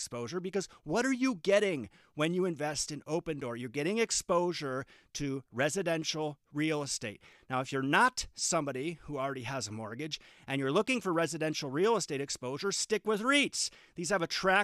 exposure because what are you getting when you invest in Opendoor? You're getting exposure to residential real estate. Now, if you're not somebody who already has a mortgage and you're looking for residential real estate exposure, stick with REITs. These have a track